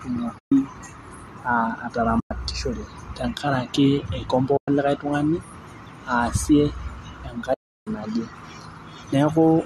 etumoki ataramatishore tenkaraki eikomboa likae tungani neaku